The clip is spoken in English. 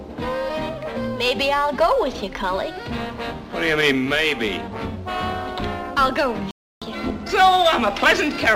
Maybe I'll go with you, Cully. What do you mean, maybe? I'll go with you. So I'm a pleasant